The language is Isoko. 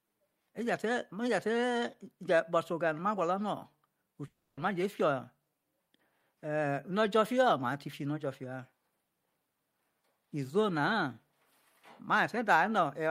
ma je te je te kpoto oghere no ma gwolo no u ma e jo fi unvojo fia no ma re ti fi unuojo fia iziwo na ha maje te daye no